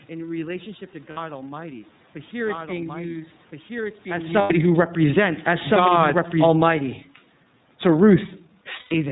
in relationship to God Almighty. But here it's being used as somebody who represents God Almighty. So, Ruth, stay